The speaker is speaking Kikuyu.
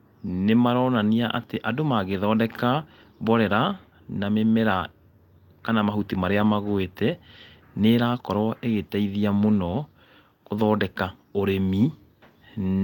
nĩ maronania atĩ andũ magĩthondeka mborera, na mĩmera kana mahuti marĩa magũĩte, nĩ ĩrakorwo ĩgĩteithia mũno, gũthondeka ũrĩmi,